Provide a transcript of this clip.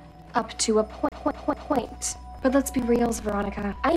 Up to a point. But let's be real, Veronica. I